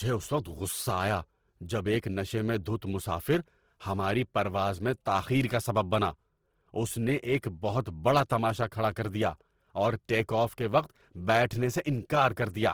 اس وقت غصہ آیا جب ایک نشے میں دھت مسافر ہماری پرواز میں تاخیر کا سبب بنا، اس نے ایک بہت بڑا تماشا کھڑا کر دیا اور ٹیک آف کے وقت بیٹھنے سے انکار کر دیا۔